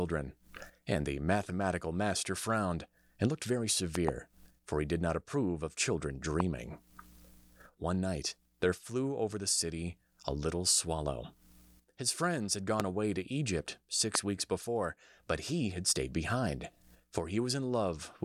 children. And the mathematical master frowned and looked very severe, for he did not approve of children dreaming. One night, there flew over the city a little swallow. His friends had gone away to Egypt six weeks before, but he had stayed behind, for he was in love